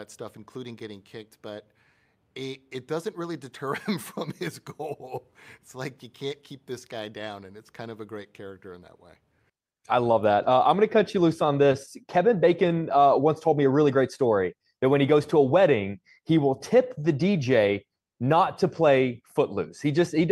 stuff, including getting kicked, but it, it doesn't really deter him from his goal. It's like you can't keep this guy down, and it's kind of a great character in that way. I love that. Uh, I'm going to cut you loose on this. Kevin Bacon uh, once told me a really great story that when he goes to a wedding, he will tip the DJ not to play footloose. He just he